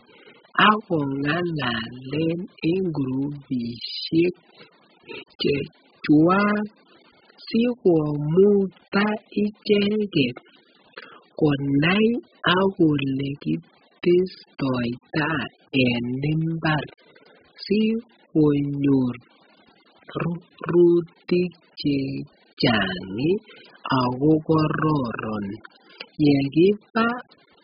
ak ko ngalalen en kurubishek chechwak sikomukta icheket konai ak olekitestoita en imbar sikonyor rurutik chechang ak ko kororon yekiba